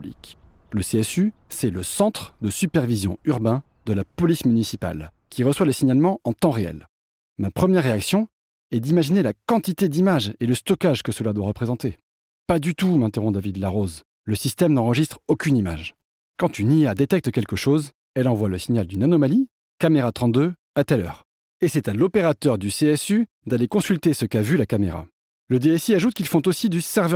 publique. Le CSU, c'est le Centre de supervision urbain de la police municipale, qui reçoit les signalements en temps réel. Ma première réaction est d'imaginer la quantité d'images et le stockage que cela doit représenter. Pas du tout, m'interrompt David Larose. Le système n'enregistre aucune image. Quand une IA détecte quelque chose, elle envoie le signal d'une anomalie, caméra 32, à telle heure et c'est à l'opérateur du CSU d'aller consulter ce qu'a vu la caméra. Le DSI ajoute qu'ils font aussi du